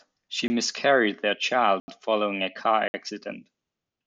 she miscarried their child following a car accident.